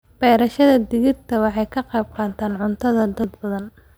Beerashada digirta waxay ka qayb qaadataa cuntada dad badan.